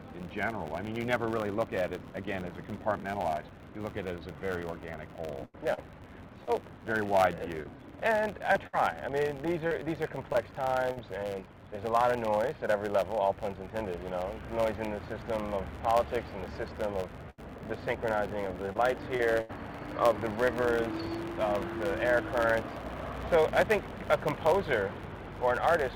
in general. I mean, you never really look at it again as a compartmentalized. You look at it as a very organic whole. Yeah. So very wide view. And I try. I mean, these are these are complex times, and there's a lot of noise at every level. All puns intended. You know, noise in the system of politics, in the system of the synchronizing of the lights here, of the rivers, of the air currents. So I think a composer or an artist